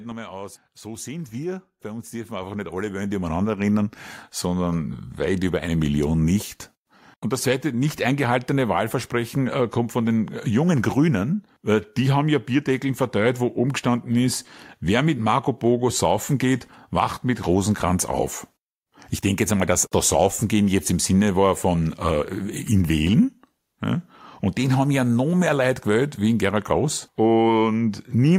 nochmal aus. So sind wir. Bei uns dürfen einfach nicht alle Wellen, umeinander erinnern, sondern weit über eine Million nicht. Und das zweite nicht eingehaltene Wahlversprechen äh, kommt von den jungen Grünen. Äh, die haben ja Bierdeckeln verteilt, wo umgestanden ist, wer mit Marco Bogo saufen geht, wacht mit Rosenkranz auf. Ich denke jetzt einmal, dass das Saufen gehen jetzt im Sinne war von äh, ihn wählen. Ja? Und den haben ja noch mehr Leute gewählt, wie in Gerhard Kraus. Und niemand